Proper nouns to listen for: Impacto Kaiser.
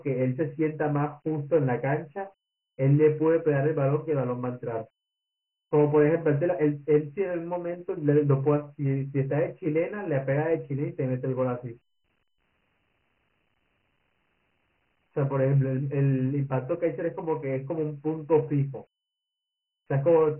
que él se sienta más justo en la cancha, él le puede pegar el balón que el balón va a entrar. Como por ejemplo, él, te la- él, él si en el momento, le- lo puede- si, si está de chilena, le pega de chilena y te mete el gol así. O sea, por ejemplo, el, el Impacto Kaiser es como que es como un punto fijo. O sea, es como